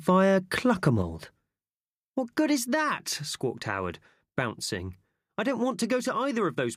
via Cluckermould. What good is that? squawked Howard, bouncing. I don't want to go to either of those